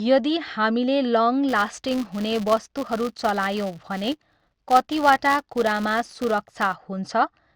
यदि हामीले long lasting हुने वस्तुहरू चलायौँ भने कतिवटा कुरामा सुरक्षा हुन्छ,